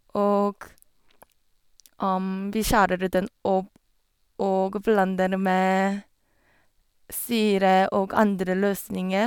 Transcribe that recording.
Og vi skjærer ut den og b og blander med syre og andre løsninger.